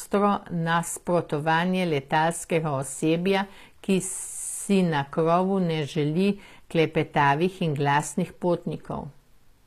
ostro nasprotovanje letalskega osebja, ki si na krovu ne želi klepetavih in glasnih potnikov.